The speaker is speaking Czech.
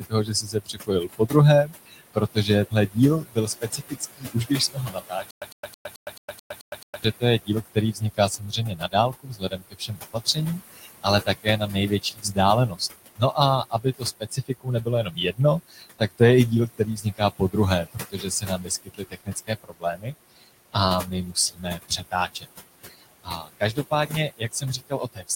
toho, že jsi se připojil po druhé, protože tenhle díl byl specifický už když jsme ho natáčeli to je díl, který vzniká samozřejmě na dálku vzhledem ke všem opatřením, ale také na největší vzdálenost. No a aby to specifikum nebylo jenom jedno, tak to je i díl, který vzniká po druhé, protože se nám vyskytly technické problémy a my musíme přetáčet. A každopádně, jak jsem říkal o té